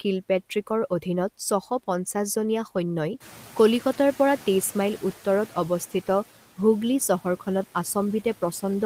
কিলপেট্ৰিকৰ অধীনত ছশ পঞ্চাছ জনীয়া সৈন্যই কলিকতাৰ পৰা তেইছ মাইল উত্তৰত অৱস্থিত হুগলী চহৰখনত আচম্বিতে প্ৰচণ্ড